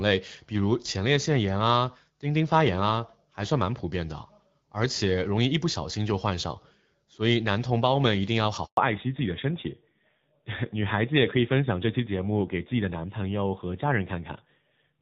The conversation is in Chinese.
类，比如前列腺炎啊、丁丁发炎啊，还算蛮普遍的。而且容易一不小心就患上，所以男同胞们一定要好爱惜自己的身体。女孩子也可以分享这期节目给自己的男朋友和家人看看。